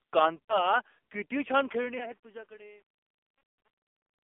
कांता, किती छान खेळणी आहेत तुझ्याकडे. मी खेळू का त्यांच्याशी?